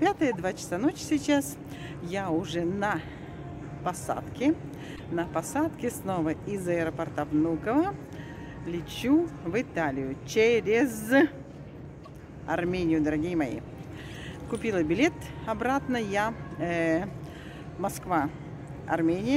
5, 2 часа ночи сейчас. Я уже на посадке. На посадке снова из аэропорта Внуково лечу в Италию через Армению, дорогие мои купила билет обратно я э, Москва, Армения